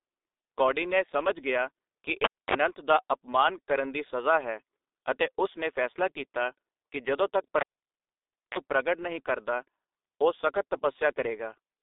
ਕੌਂਡਿਨਯ ਸਮਝ ਗਿਆ ਕਿ 'ਅਨੰਤ' ਦਾ ਅਪਮਾਨ ਕਰਨ ਦੀ ਸਜ਼ਾ ਹੈ ਅਤੇ ਉਸ ਨੇ ਫੈਸਲਾ ਕੀਤਾ ਕਿ ਜਦੋਂ ਤੱਕ ਨੂੰ ਪ੍ਰਗਟ ਨਹੀਂ ਕਰਦਾ, ਉਹ ਸਖ਼ਤ ਤਪੱਸਿਆ ਕਰੇਗਾ।